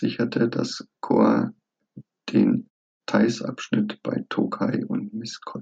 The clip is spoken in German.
sicherte das Korps den Theiß-Abschnitt bei Tokaj und Miskolc.